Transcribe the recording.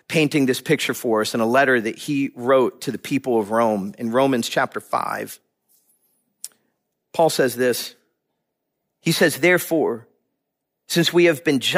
painting this picture for us in a letter that he wrote to the people of Rome in Romans chapter 5. Paul says this he says, Therefore, since we have been